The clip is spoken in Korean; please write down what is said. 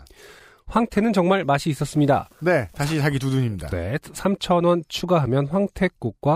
황태는 정말 맛이 있었습니다. 네, 다시 자기 두둔입니다. 네, 3,000원 추가하면 황태국과